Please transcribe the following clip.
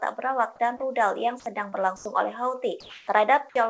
tak berawak dan rudal yang sedang berlangsung oleh Houthi terhadap jalur